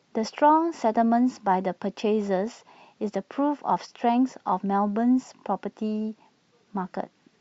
the strong settlements by the purchasers is the proof of the strength of Melbourne's property market